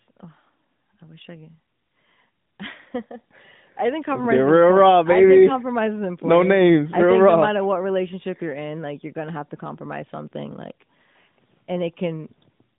oh, I wish I could. I think compromise. Let's get real raw, baby. I think compromise is important. No names. I think raw. no matter what relationship you're in, like you're gonna have to compromise something, like, and it can